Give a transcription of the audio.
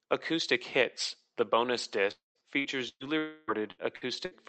"Acoustic Hits", the bonus disc features newly recorded acoustic